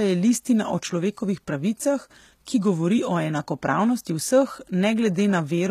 je listina o človekovih pravicah, ki govori o enakopravnosti vseh ne glede na vero